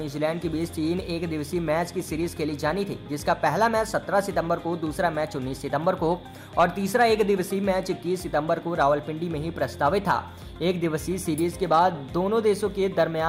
New Zealand के बीच तीन एक दिवसीय मैच की सीरीज खेली जानी थी जिसका पहला मैच 17 सितंबर को दूसरा मैच 19 सितंबर को और तीसरा एक दिवसीय मैच इक्कीस सितंबर को रावलपिंडी में ही प्रस्तावित था एक दिवसीय सीरीज के बाद दोनों देशों के दरमियान